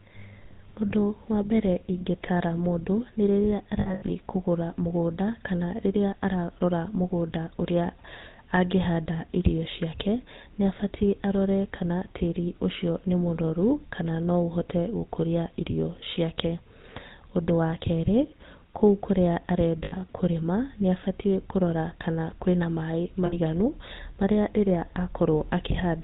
Ũndũ wa mbere ũrĩa ingĩtara mũndũ nĩ rĩrĩa arathiĩ kũgũra mũgũnda kana rĩrĩa ararora mũgũnda ũrĩa angĩhanda irio ciake, nĩ abatiĩ arore kana tĩri ũcio nĩ mũnoru, kana no ũhote gũkũria irio ciake. Ũndũ wa kerĩ, kou kũrĩa arenda kũrĩma nĩ abatiĩ kũrora kana kwĩna maĩ maiganu marĩa rĩrĩa akorwo akĩhanda